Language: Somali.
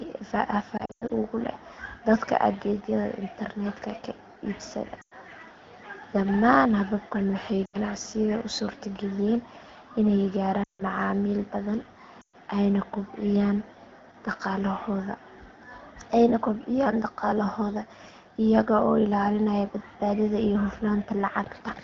faa’iido ugu leh dadka adeegyada internetka ka iibsada. Dhammaan hababkan waxay ganacsiyada u suurtageliyaan inay gaaraan macaamiil badan ayna kobciyaan dhaqaalahooda iyaga oo ilaalinaya badbaadada iyo hufnaanta lacagta.